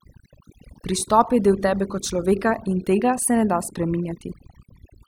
Pristop je del tebe kot človeka in tega se ne da spreminjati.